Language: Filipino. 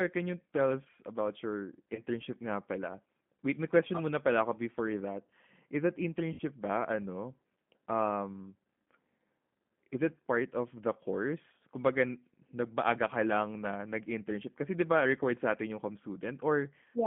or, can you tell us about your internship nga pala? Wait, may question uh, muna pala ako before that. Is that internship ba, ano, um, is it part of the course? Kumbaga, nagbaaga ka lang na nag-internship? Kasi di ba required sa atin yung com student? Or